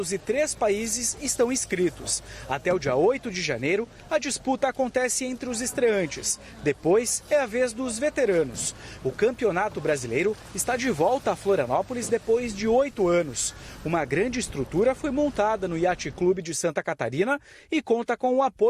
e três países estão inscritos. Até o dia 8 de janeiro, a disputa acontece entre os estreantes. Depois é a vez dos veteranos. O Campeonato Brasileiro está de volta a Florianópolis depois de oito anos. Uma grande estrutura foi montada no Yacht Clube de Santa Catarina e conta com o apoio